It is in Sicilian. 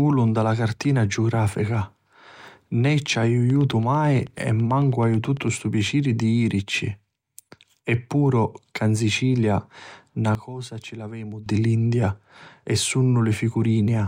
sulu nta la cartina giugrafica. Nè ci haiu jutu mai e mancu haiu tuttu stu piaciri di jirici. Eppuru cca ìn Sicilia na cosa ci l'avemu di l'India e sunnu li ficurinia.